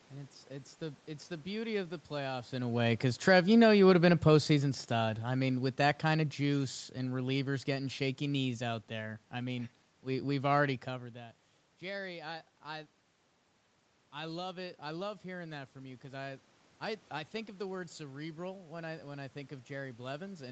And it's it's the it's the beauty of the playoffs in a way, because Trev, you know you would have been a postseason stud. I mean, with that kind of juice and relievers getting shaky knees out there. I mean, we we've already covered that. Jerry, I I I love it. I love hearing that from you because I I, I think of the word cerebral when I when I think of Jerry Blevins, and it,